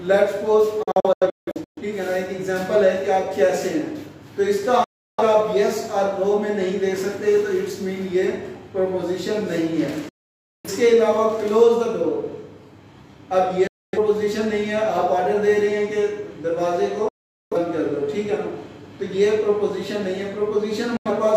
let's suppose how are you ठीक है ना एक एग्जांपल है कि आप कैसे हैं तो इसका आप यस और नो में नहीं दे सकते तो इट्स मीन ये प्रोपोजिशन नहीं है इसके अलावा क्लोज द डोर अब ये प्रोपोजिशन नहीं है आप ऑर्डर दे रहे हैं कि दरवाजे को बंद कर दो ठीक है ना तो ये प्रोपोजिशन नहीं है प्रोपोजिशन हमारे पास